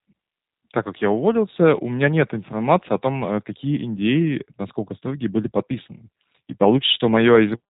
так как я уволился, у меня нет информации о том, э, какие NDA, насколько строгие были подписаны. И получится, что мое